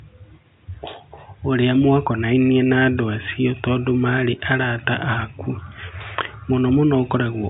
ũrĩa mwakonainie na andũ acio, tondũ marĩ arata aku. Mũno mũno ũkoragwo